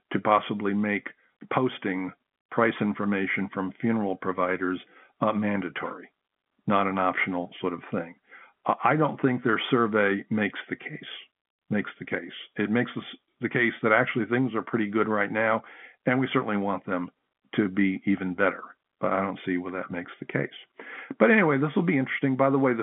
to possibly make posting price information from funeral providers uh, mandatory, not an optional sort of thing. I don't think their survey makes the case. Makes the case. It makes the case that actually things are pretty good right now, and we certainly want them to be even better. But I don't see where that makes the case. But anyway, this will be interesting. By the way, the